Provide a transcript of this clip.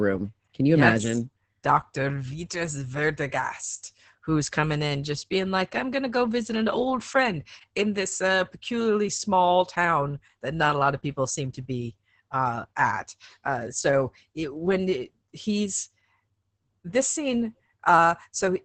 room can you yes. imagine dr vitus werdegast who's coming in just being like i'm gonna go visit an old friend in this uh, peculiarly small town that not a lot of people seem to be uh, at uh, so it, when it, he's this scene uh, so